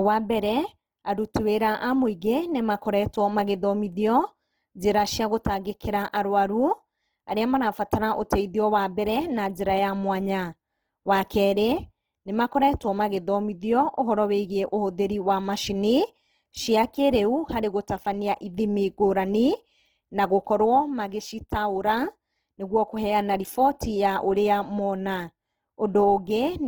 Wa mbere, aruti wĩra a mũingĩ nĩmakoretwo magĩthomithio njĩra cia gũtangĩkĩra arwaru arĩa marabatara ũteithio wa mbere na njĩra ya mwanya. Wa kerĩ, nĩmakoretwo magĩthomithio ũhoro wa ũhũthĩri wa macini cia kĩrĩu harĩ gũtabania ithimi ngũrani, na gũkorwo magĩcitaũra nĩguo kũheana riboti ya ũrĩa mona. Ũndũ ũngĩ